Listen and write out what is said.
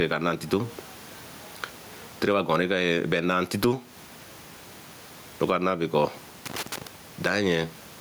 reka ka naw intèto tera reka glan eon reka nah intito dašnye